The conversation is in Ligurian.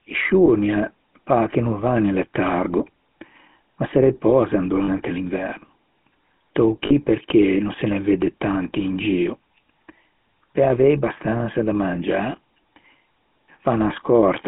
I sciornia pâ che no van in letargo ma se repösan durante l'inverno. T'ô chì perché no se ne vedde tanti in gio. Pe avei abastansa da mangiâ fan a scòrta,